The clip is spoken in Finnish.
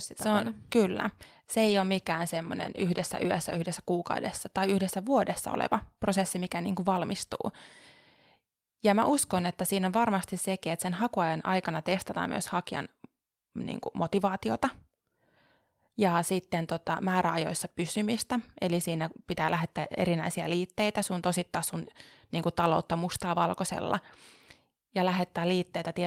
se on, Kyllä. Se ei ole mikään semmoinen yhdessä yössä, yhdessä kuukaudessa tai yhdessä vuodessa oleva prosessi, mikä niin kuin valmistuu. Ja mä uskon, että siinä on varmasti sekin, että sen hakuajan aikana testataan myös hakijan niin kuin motivaatiota ja sitten tota, määräajoissa pysymistä. Eli siinä pitää lähettää erinäisiä liitteitä, sun tosittaa sun niin kuin taloutta mustaa valkoisella – ja lähettää liitteitä